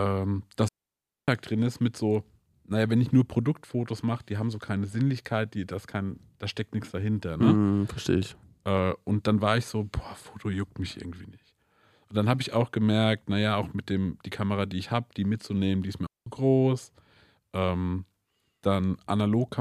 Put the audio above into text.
ähm, das Alltag drin ist mit so, naja, wenn ich nur Produktfotos mache, die haben so keine Sinnlichkeit, die, das kann, da steckt nichts dahinter. Ne? Mhm, verstehe ich. Äh, und dann war ich so, boah, Foto juckt mich irgendwie nicht. Und dann habe ich auch gemerkt, naja, auch mit dem, die Kamera, die ich habe, die mitzunehmen, die ist mir groß. Ähm, dann Analogkameras